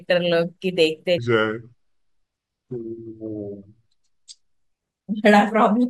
लोग कि देखते जाए तो वो बड़ा प्रॉब्लम